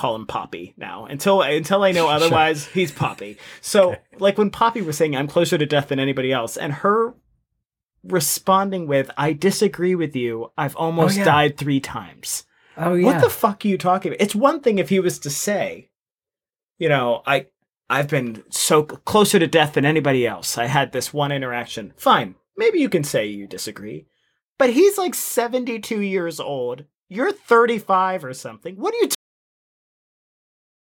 call him Poppy now until until I know otherwise, he's Poppy. So okay. like when Poppy was saying I'm closer to death than anybody else and her responding with, I disagree with you. I've almost oh, yeah. died three times. Oh, yeah. What the fuck are you talking about? It's one thing if he was to say, you know, I, I've been so closer to death than anybody else. I had this one interaction. Fine. Maybe you can say you disagree. But he's like 72 years old. You're 35 or something. What are you